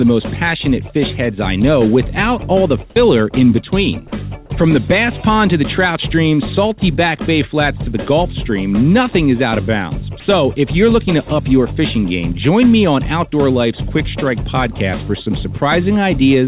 the most passionate fish heads I know without all the filler in between. From the Bass Pond to the Trout Stream, salty Back Bay Flats to the Gulf Stream, nothing is out of bounds. So, if you're looking to up your fishing game, join me on Outdoor Life's Quick Strike podcast for some surprising ideas,